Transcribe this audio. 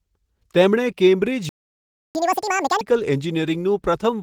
તેમણે કેમ્બ્રિજ યુનિવર્સિટીમાં મિકેનિકલ એન્જીિનીયરીંગનું પ્રથમ